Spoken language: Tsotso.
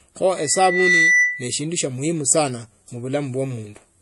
Kho esabuni ne shindu shya maana sana mu bulamu bwa omundu.